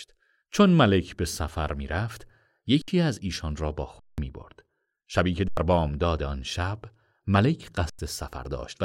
چون ملک به سفر می رفت، یکی از ایشان را با خود می برد. شبی که در داد آن شب، ملک قصد سفر داشت و